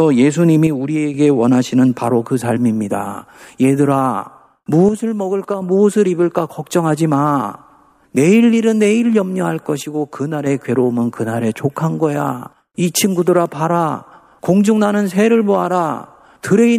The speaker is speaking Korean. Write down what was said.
예수님이 우리에게 원하시는 바로 그 삶입니다. 얘들아, 무엇을 먹을까, 무엇을 입을까 걱정하지 마. 내일 일은 내일 염려할 것이고, 그날의 괴로움은 그날에 족한 거야. 이 친구들아, 봐라. 공중 나는 새를 보아라. 들에